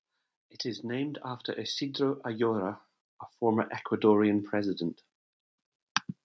It is named after Isidro Ayora, a former Ecuadorian president.